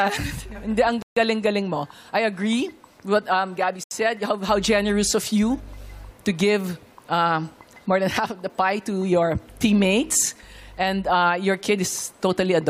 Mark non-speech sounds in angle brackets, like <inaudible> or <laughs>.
<laughs> Hindi, ang galing-galing mo. I agree with what um, Gabby said, how, how generous of you to give um, more than <laughs> half of the pie to your teammates. And uh, your kid is totally